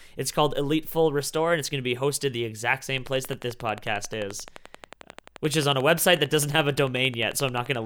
It's called Elite Full Restore, and it's going to be hosted the exact same place that this podcast is, which is on a website that doesn't have a domain yet, so I'm not going to